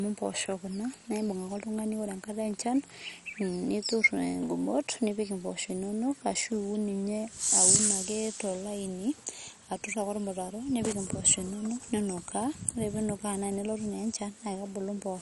amuu impoosho kuna naibung' ake ltung'ani enkata enchan, niturr ingumot nipik impoosho inono ashu iun ninye aun ake tolani aturr ake olmutaro nipik ake impoosho inono ninukaa kore piinuka ore peelutu enchan naa kebulu naa impoosho